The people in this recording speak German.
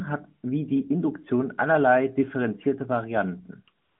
hat wie die Induktion allerlei differenzierte Varianten.